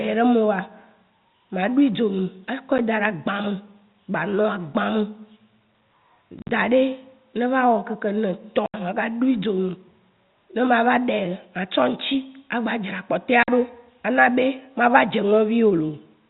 dède medaoa, ma ɖui dzo nu a kɔɛ daɖɛ agbã me ba nɔ agbã mɛ daɖɛ. Né éva ŋ'kéké nɛ étɔ̃a, ma ga ɖui dzo nu. Né ma va ɖɛ, ma tsɔ ŋ'tsi a gba dra kpɔtèa ɖo. Ana bé ma va dzé ŋũvio lo.